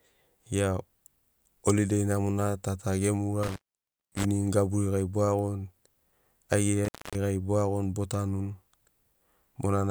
gera holiday amona ta ta gemu ouravinirini gaburi gai bo iagoni ai geri gari bo iagoni botanuni monana